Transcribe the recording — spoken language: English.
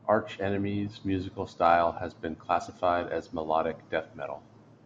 Arch Enemy's musical style has been classified as melodic death metal.